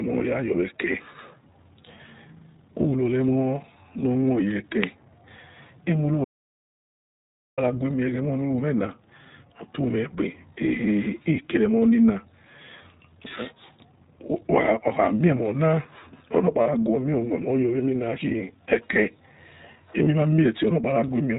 mo yo yowekhe airumon li khere, ke emin ruoi rak ghue mie enu roya oto